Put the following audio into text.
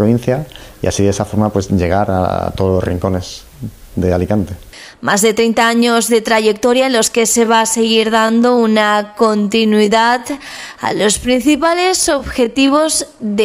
provincia y así de esa forma pues llegar a todos los rincones. Alicante. Más de 30 años de trayectoria en los que se va a seguir dando una continuidad a los principales objetivos de